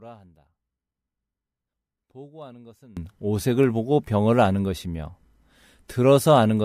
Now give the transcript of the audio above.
한다. 보고 아는 것은 오색을 보고 병을 아는 것이며 들어서 아는